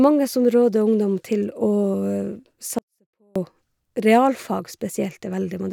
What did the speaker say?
er mange som råder ungdom til å realfag, spesielt, er veldig